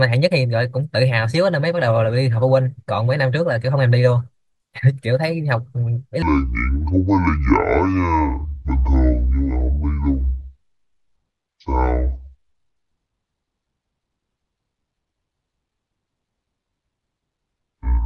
mà hạng nhất thì gọi cũng tự hào xíu á, nên mới bắt đầu là đi học phụ huynh còn mấy năm trước là kiểu không thèm đi luôn kiểu thấy đi học ừ, ý là dạng không phải là dở nha bình thường nhưng mà không đi luôn sao ừ.